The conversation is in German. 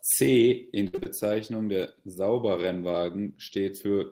„C“ in der Bezeichnung der Sauber-Rennwagen steht für